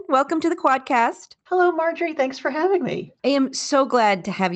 Welcome to the Quadcast. Hello, Marjorie. Thanks for having me. I am so glad to have